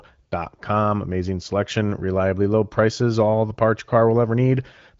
rockauto.com. Amazing selection, reliably low prices, all the parts your car will ever need. It's